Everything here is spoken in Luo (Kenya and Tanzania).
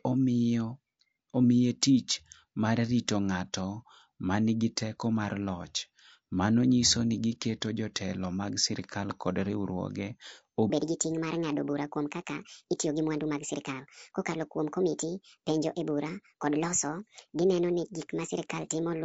omiyo omiye tich mar rito ng'ato manigi teko mar loch mano nyiso ni giketo jotelo mag sirikal kod riwuokge obed gi ting mar ng'ado bura kuom kaka itiyo gi mwandu mag sirikal . Kokalo kuom komiti penjo e bura kod loso dhi neno ni sirikal timo